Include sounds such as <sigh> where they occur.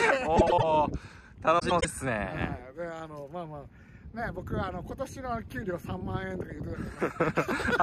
んおお楽しいっすね、はい、であのまあまあね、僕あの今年の給料3万円とか言ってた <laughs>